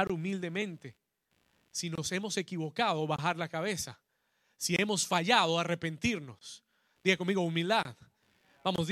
humildemente. Si nos hemos equivocado, bajar la cabeza. Si hemos fallado, arrepentirnos. Diga conmigo, humildad. Vamos,